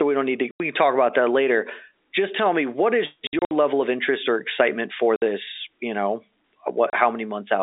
we don't need to. We can talk about that later. Just tell me what is your level of interest or excitement for this? You know, what how many months out